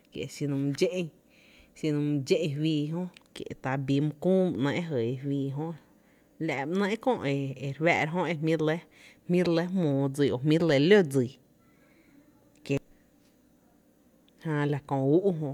jö e xino mi dxé’n, xino my dxé’n fíi j ó, kie’ tá bi my küú ba ‘nɇ’ e jɇɇ fíi jö, la’ ba ‘nɇɇ’ kö e e re fá’ra Jö e jmí’ re lɇ, jmí’ re lɇ jmóo dsii, jmí’ re lɇ ló dsii kie’ jää la kö úu’ jö